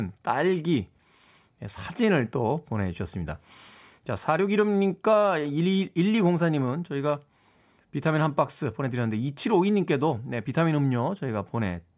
딸기 사진을 또 보내주셨습니다. 자, 4616님과 1204님은 저희가 비타민 한 박스 보내드렸는데 2752님께도 네, 비타민 음료 저희가